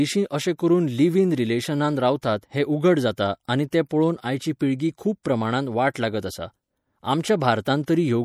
अशें करून live in रिलेशनांत रावतात हें उघड जाता आनी तें पळोवन आयची पिळगी खूब प्रमाणांत वाट लागत आसा. आमच्या भारतांत तरी ह्यो